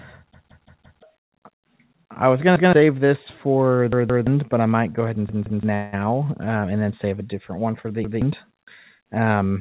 Um, I was gonna save this for the end, but I might go ahead and say it now, um, and then save a different one for the end. Um,